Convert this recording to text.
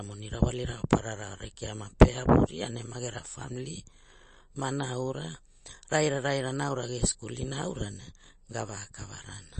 moni rawali raoparara rekea ma pe wiria ne ma gera famili ma naura raira raira naura ge skulina aura ne gava kavarana.